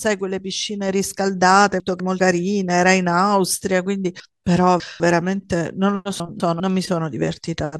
sai, quelle piscine riscaldate molto carine, era in Austria, quindi Però veramente non lo so, non, non mi sono divertita